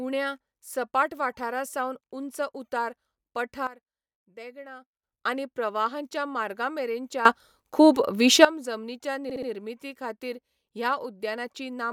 उण्या, सपाट वाठारांसावन उंच उतार, पठार, देगणां आनी प्रवाहांच्या मार्गांमेरेनच्या खूब विशम जमनीच्या निर्मितीखातीर ह्या उद्यानाची